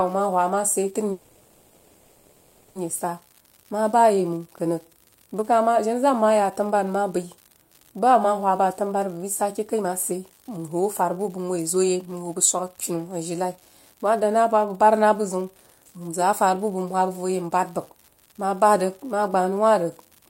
wuh mah whah whah mah sid yaí tri myag sah kah mah bayeimang kənrig jena zah mai mah tanubari nmah bəi bah a bəg mah whad bah a tenubari a bəg bai sah a keh kəi mah sid yai nhoo afarbu bəg nuwi zoh yai nhoo bəg swag apini ajilai bəg mah dan nah bəg a bəg bar nah buziun bəg nmah bahd rig nmah ghanou wuh rig